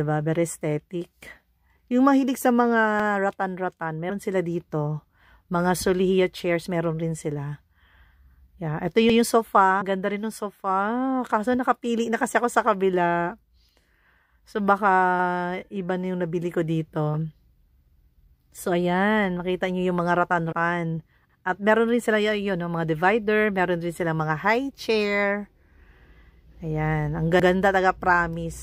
diba? Very aesthetic. Yung mahilig sa mga ratan-ratan, meron sila dito. Mga solihia chairs, meron rin sila. Yeah, ito yung sofa. ganda rin ng sofa. Kaso nakapili na kasi ako sa kabila. So, baka iba na yung nabili ko dito. So, ayan. Makita nyo yung mga ratan-ratan. At meron rin sila yun, no? mga divider. Meron rin sila mga high chair. Ayan, ang ganda taga promise.